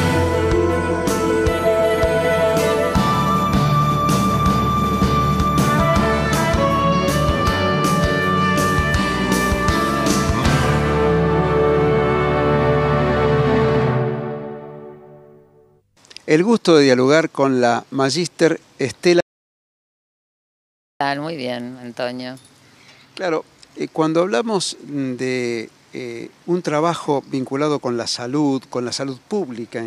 el gusto de dialogar con la magíster Estela tal? Muy bien, Antonio. Claro, eh, cuando hablamos de eh, un trabajo vinculado con la salud, con la salud pública en